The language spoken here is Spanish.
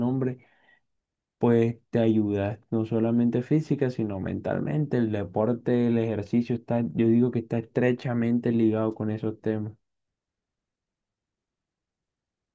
nombre, pues te ayuda no solamente física, sino mentalmente. El deporte, el ejercicio está, yo digo que está estrechamente ligado con esos temas.